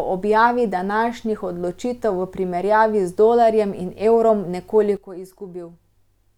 objavi današnjih odločitev v primerjavi z dolarjem in evrom nekoliko izgubil.